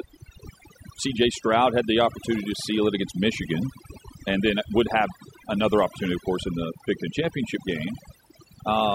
it. CJ Stroud had the opportunity to seal it against Michigan, and then would have another opportunity, of course, in the Big Ten championship game. Um,